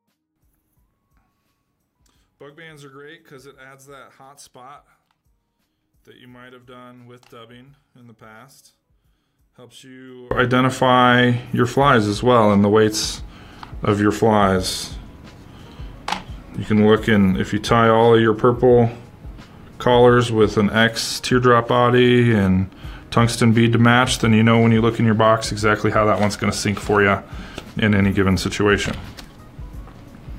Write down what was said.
Bug bands are great because it adds that hot spot that you might have done with dubbing in the past. Helps you identify your flies as well and the weights of your flies. You can look in, if you tie all of your purple collars with an X teardrop body and tungsten bead to match, then you know when you look in your box exactly how that one's gonna sink for you in any given situation.